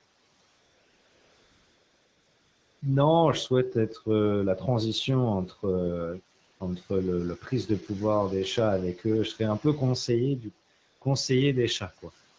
Non, je souhaite être euh, la transition entre, euh, entre le, le prise de pouvoir des chats avec eux. Je serais un peu conseiller du conseiller des chats, quoi.